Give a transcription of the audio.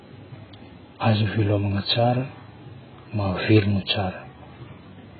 azo ivelomagna tsara no mahavelogna tsara.